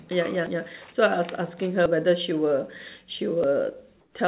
ya ya ya so I was asking her whether she will she will tell